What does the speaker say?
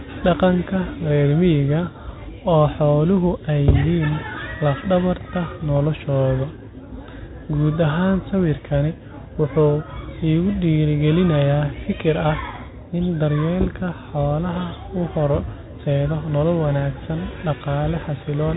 dhaqanka reer miyiga, oo xooluhu ay yihiin laf-dhabarta noloshooda. Guud ahaan, sawirkani wuxuu igu dhiirrigelinayaa fikir ah in daryeelka xoolaha uu horseedo nolol wanaagsan, dhaqaale xasilloon,